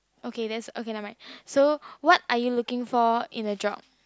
okay that's okay nevermind so what are you looking for in a job